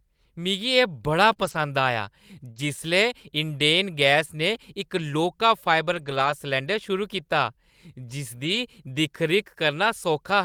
मिगी एह् बड़ा पसंद आया जिसलै इंडेन गैस ने इक लौह्‌का फाइवर ग्लास सलैंडर शुरू कीता जिसदी दिक्ख-रिक्ख करना सौखा